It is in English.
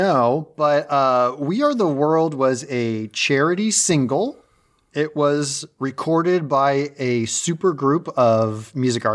know, but uh, We Are the World was a charity single. It was recorded by a supergroup of music